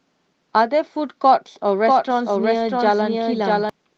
are there food courts or restaurants near Jalan Kilang